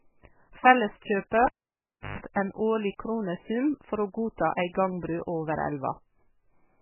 Felleskjøpet en årlig kronesum for å godta ei gangbru over elva.